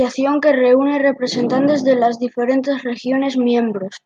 asociación que reúne representantes de las diferentes regiones miembros.